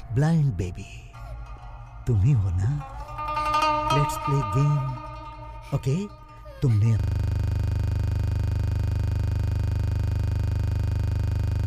blind baby हाँ, तुम ही हो ना लेट्स प्ले गेम ओके तुमने अपने